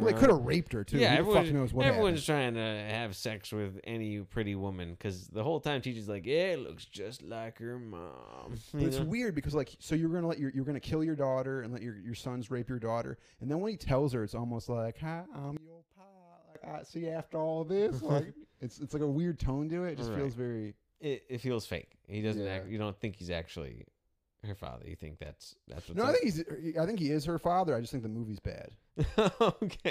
they could have raped her too. Yeah, Who everyone, knows what everyone's happened. trying to have sex with any pretty woman because the whole time TJ's like, yeah, it looks just like her mom. But it's weird because like, so you're gonna let your, you're gonna kill your daughter and let your, your sons rape your daughter, and then when he tells her, it's almost like, hi, I'm your pa. Like I see after all this, like it's it's like a weird tone to it. It just right. feels very. It, it feels fake. He doesn't. Yeah. Act, you don't think he's actually her father. You think that's that's what's no? Up? I think he's. I think he is her father. I just think the movie's bad. okay.